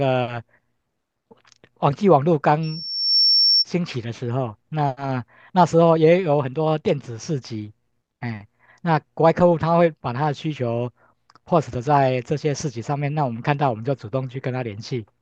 个网际网络刚兴起的时候，那那时候也有很多电子市集，哎，那国外客户他会把他的需求 post 在这些市集上面，那我们看到我们就主动去跟他联系，